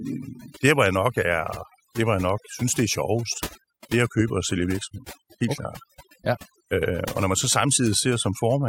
det, det, var jeg nok er, det var jeg nok, synes, det er sjovest. Det er at købe og sælge virksomheder. Helt okay. klart. Ja. Øh, og når man så samtidig ser som formand